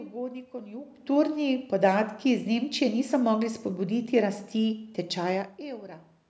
ugodni konjunkturni podatki iz Nemčije niso mogli spodbuditi rasti tečaja evra.